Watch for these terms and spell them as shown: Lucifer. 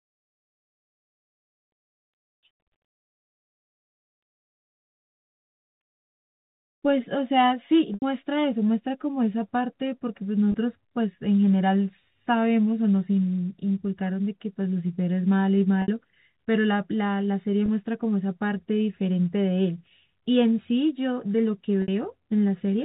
Pues, o sea, sí, muestra eso, muestra como esa parte, porque pues nosotros pues en general sabemos o nos in- inculcaron de que pues Lucifer es malo y malo, pero la, la, la serie muestra como esa parte diferente de él. Y en sí yo de lo que veo en la serie